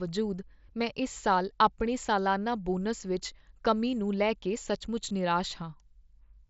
ਬਾਵਜੂਦ ਮੈਂ ਇਸ ਸਾਲ ਆਪਣੇ ਸਾਲਾਨਾ ਬੋਨਸ ਵਿੱਚ ਕਮੀ ਨੂੰ ਲੈ ਕੇ ਸੱਚਮੁੱਚ ਨਿਰਾਸ਼ ਹਾਂ।